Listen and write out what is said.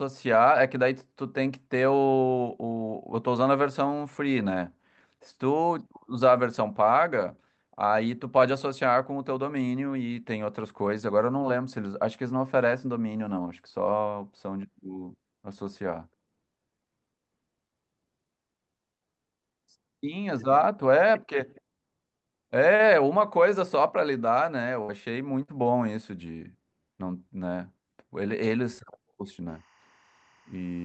associar, é que daí tu tu tem que ter o, o... Eu tô usando a versão free, né? Se tu usar a versão paga, aí tu pode associar com o teu domínio e tem outras coisas. Agora eu não lembro se eles... Acho que eles não oferecem domínio, não. Acho que só a opção de tu associar. Sim, exato, é, porque É, uma coisa só para lidar, né? Eu achei muito bom isso de não, né? Ele- Eles são host, né? E